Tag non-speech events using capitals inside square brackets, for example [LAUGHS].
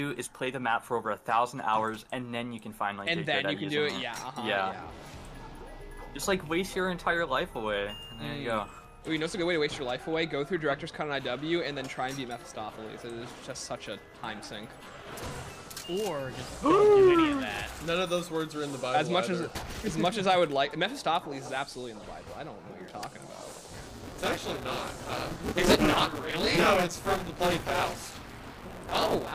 is play the map for over a thousand hours, and then you can finally. And then you can do it. Yeah, uh -huh, yeah. Yeah. Just like waste your entire life away. And there mm. you go. Well, mm. you know, it's a good way to waste your life away. Go through Director's Cut on IW and then try and beat Mephistopheles. It is just such a time sink. Or just [GASPS] don't do any of that. None of those words are in the Bible. As much either. as as much as I would like, Mephistopheles is absolutely in the Bible. I don't know what you're talking about. It's actually not. Uh. Is it [LAUGHS] not really? no, it's from the play Faust. Oh, wow. I